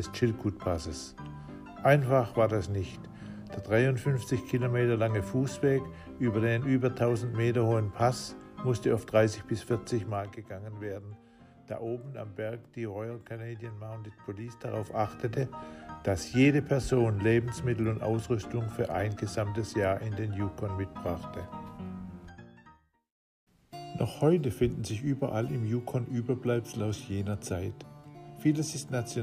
des Chilkoot-Passes. Einfach war das nicht. Der 53 Kilometer lange Fußweg über den über 1000 Meter hohen Pass musste auf 30 bis 40 Mal gegangen werden, da oben am Berg die Royal Canadian Mounted Police darauf achtete, dass jede Person Lebensmittel und Ausrüstung für ein gesamtes Jahr in den Yukon mitbrachte. Noch heute finden sich überall im Yukon Überbleibsel aus jener Zeit. Vieles ist